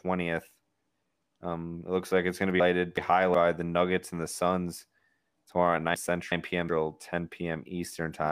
20th. Um, it looks like it's going to be highlighted by the Nuggets and the Suns tomorrow at 9 p.m. Central, 10 p.m. Eastern